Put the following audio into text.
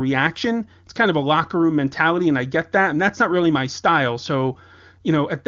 reaction. It's kind of a locker room mentality, and I get that, and that's not really my style. So, you know, at